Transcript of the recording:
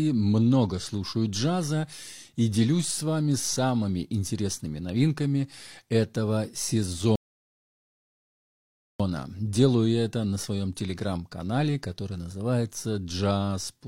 много слушаю джаза и делюсь с вами самыми интересными новинками этого сезона. Делаю я это на своем телеграм-канале, который называется «Джаз